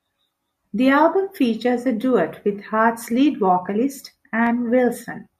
The album features a duet with Heart's lead vocalist, Ann Wilson.